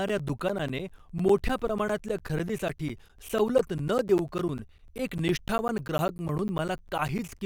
दुकानाने मोठ्या प्रमाणातल्या खरेदीसाठी सवलत न देऊ करून एक निष्ठावान ग्राहक म्हणून मला काहीच